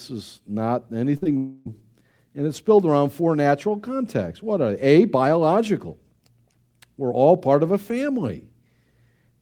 is not anything And it's built around four natural contexts. What are A, biological. We're all part of a family